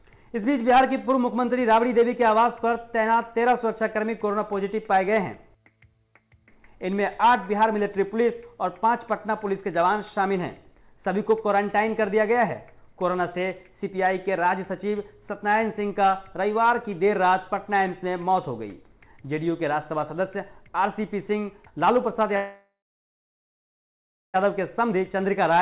इस बीच बिहार की पूर्व मुख्यमंत्री राबड़ी देवी के आवास पर तैनात तेरह सुरक्षाकर्मी कोरोना पॉजिटिव पाए गए हैं इनमें आठ बिहार मिलिट्री पुलिस और पांच पटना पुलिस के जवान शामिल हैं सभी को क्वारंटाइन कर दिया गया है कोरोना से सीपीआई के राज्य सचिव सत्यनारायण सिंह का रविवार की देर रात पटना एम्स में मौत हो गई जेडीयू के राज्यसभा सदस्य आरसीपी सिंह लालू प्रसाद यादव के समधि चंद्रिका राय